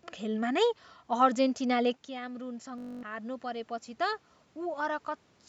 खेलमा नै अर्जेन्टिनाले क्यामरुनसँग हार्नुपरेपछि त ऊ अरकच्च